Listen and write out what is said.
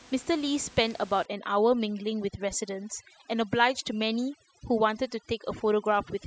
Mister Lee spent about an hour mingling with residents and obliged many who wanted to take a photograph with